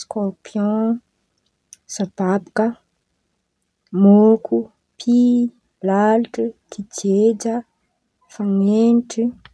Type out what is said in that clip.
skôrpion, sababaka, môko, py, lalitry, kijeja, fanenitry,